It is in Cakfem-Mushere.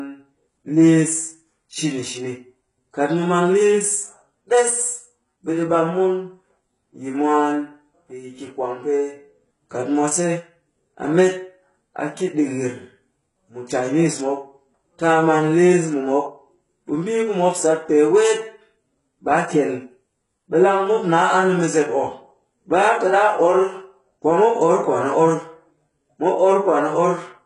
liis shini shini. Kat mu man liis ɗess, ɓe ɗi ɓam mun yi mwaan pee ki kwangpee. Kat mwase, a met a ki ɗikir mu cainiis mop, ti a man liis mu mop, ɓe mbii ku mop sat pee weet, ɓe a kyel. Ɓilang mop naa an mɨzep oh, ɓe a kɨ ɗaa or. Kwaamop or, kwaan a or mop or kwaan a or.